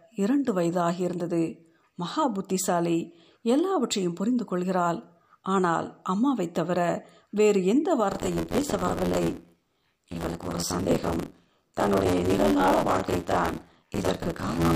இரண்டு வயதாகியிருந்தது மகா புத்திசாலி எல்லாவற்றையும் புரிந்து கொள்கிறாள் ஆனால் அம்மாவை தவிர வேறு எந்த வார்த்தையும் பேச வரவில்லை இவளுக்கு ஒரு சந்தேகம் தன்னுடைய நிகழ்கால வாழ்க்கைத்தான் இதற்கு காரணமோ